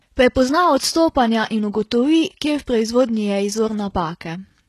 Prepozna odstopanja in ugotovi, kje v proizvodnji je izvor napake.